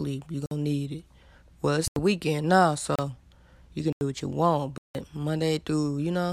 sleep. You're gonna need it. Well, it's weekend now, so you can do what you want. But Monday through, you know,